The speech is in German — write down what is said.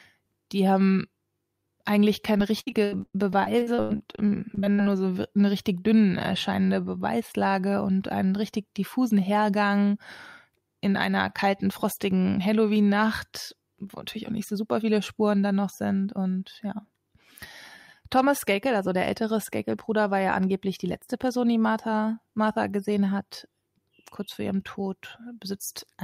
die haben eigentlich keine richtigen Beweise und ähm, wenn dann nur so eine richtig dünn erscheinende Beweislage und einen richtig diffusen Hergang in einer kalten, frostigen Halloween-Nacht, wo natürlich auch nicht so super viele Spuren dann noch sind und ja. Thomas Skakel, also der ältere Skakel-Bruder, war ja angeblich die letzte Person, die Martha, Martha gesehen hat, kurz vor ihrem Tod, Er besitzt